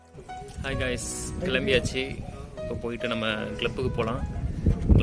hi guys கிளம்பியாச்சு இப்போ போயிட்டு நம்ம கிளப்புக்கு போகலாம்